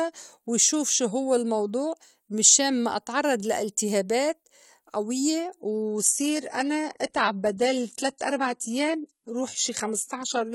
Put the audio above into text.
ويشوف شو هوّ الموضوع مِشان ما اتعرّض لا التهابات قويّة وصير أنا اتعب بدال تلت أربعة أيام روح شي خمس طاعشر